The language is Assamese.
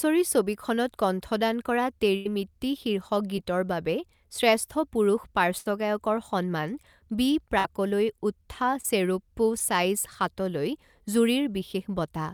ছবিখনত কণ্ঠদান কৰা তেৰি মিট্টী শীৰ্ষক গীতৰ বাবে শ্ৰেষ্ঠ পুৰুষ পাৰ্শ্ব গায়কৰ সন্মান বি প্ৰাকলৈ ওথ্থা চেৰুপ্পু চাইজ সাত লৈ জুৰীৰ বিশেষ বঁটা